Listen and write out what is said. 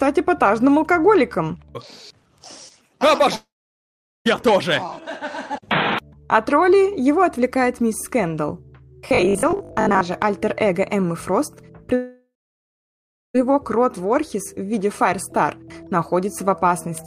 стать эпатажным алкоголиком. Обожаю! Я тоже! От роли его отвлекает мисс Скэндал, Хейзел, она же альтер-эго Эммы Фрост, его крот Ворхис в виде Файрстар находится в опасности,